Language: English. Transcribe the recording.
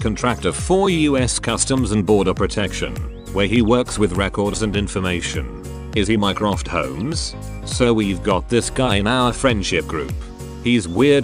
contractor for US Customs and Border Protection, where he works with records and information. Is he Mycroft Holmes? So we've got this guy in our friendship group. He's weird